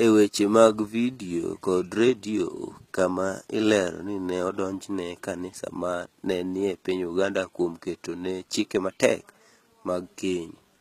e weche mag Vidio kod Redio kama ilero ni Ne odonjone kanisa ma ne ni e piny Uganda kuom ketone chike matek mag keny.